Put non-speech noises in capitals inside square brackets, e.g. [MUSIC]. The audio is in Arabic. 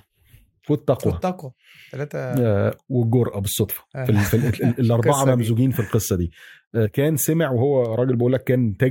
والتقوى والتقوى ثلاثة آه والجرأة بالصدفة آه. في, في [LAUGHS] الأربعة ممزوجين في القصة دي آه كان سمع وهو راجل بقول لك كان